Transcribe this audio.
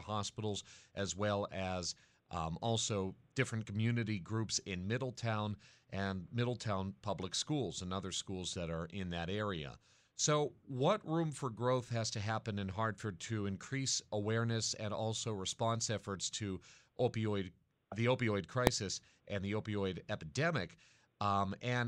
hospitals as well as um, also different community groups in Middletown and Middletown Public Schools and other schools that are in that area. So, what room for growth has to happen in Hartford to increase awareness and also response efforts to opioid, the opioid crisis and the opioid epidemic? Um, and